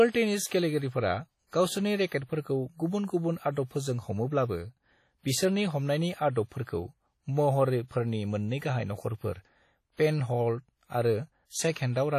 tennis गेलेगिरिफोरा गावसोरनि रेकेटफोरखौ गुबुन-गुबुन आदबफोरजों हमोब्लाबो, बिसोरनि हमनायनि आदबफोरखौ महरफोरनि मोन्नै गाहाय नखरफोर, पेनह'ल्ड आरो शेकहेण्डआव